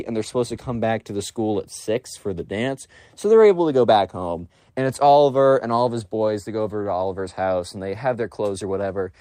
and they're supposed to come back to the school at six for the dance. So they're able to go back home, and it's Oliver and all of his boys. They go over to Oliver's house, and they have their clothes or whatever.